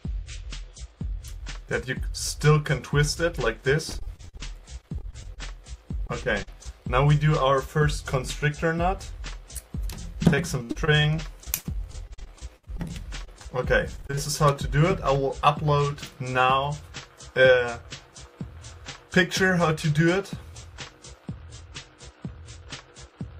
that you still can twist it like this. Okay, now we do our first constrictor knot. Take some string. Okay, this is how to do it. I will upload now a picture how to do it.